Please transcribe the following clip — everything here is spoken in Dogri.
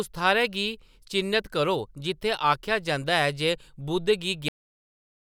उस थाह्‌‌‌रै गी चि'न्नत करो जित्थै आखेआ जंदा ऐ जे बुद्ध गी